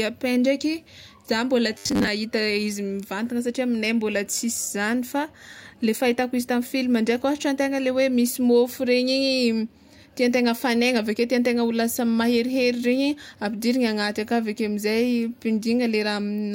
à pain draiky zah mbola tsy nahita izy mivantana satria aminay mbola tsisy zany fa le fahitako izy tamy filma ndraiky ôhatra antegna misy mofo regny igny tiantegna hafagnaina aveke tiantegna ho lasa maherihery regny ampidirigny agnaty aka avekeo amizay pindigna le raha aminazy